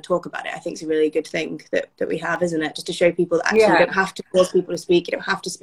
to talk about it. I think it's a really good thing that, that we have, isn't it? Just to show people that actually yeah. you don't have to force people to speak, you don't have to